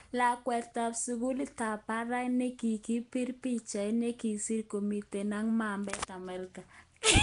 Lakwet ab sukulit tab barak nekikibir pichait nekisir komiten ak mambet America